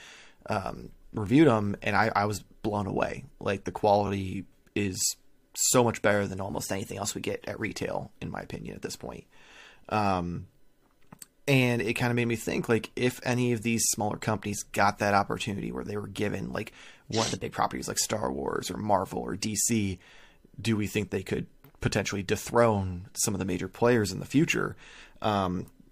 um, reviewed them, and I, I was blown away. Like the quality is so much better than almost anything else we get at retail, in my opinion, at this point. Um, and it kind of made me think like if any of these smaller companies got that opportunity where they were given like one of the big properties like Star Wars or Marvel or DC, do we think they could potentially dethrone some of the major players in the future? Um,